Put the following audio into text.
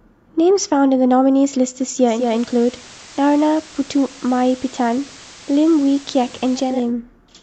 names found in the nominees list this year include Narana Putumaippittan Lim Wee Kiak and Janet Lim